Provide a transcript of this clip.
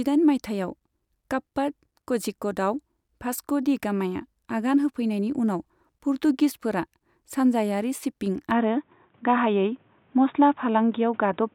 गुजिदाइन मायथाइयाव काप्पाड क'झिक'डआव भास्क' डि गामाया आगान होफैनायनि उनाव, पुर्तुगिसफोरा सानजायारि शिपिं आरो गाहायै मस्ला फालांगियाव गादबनो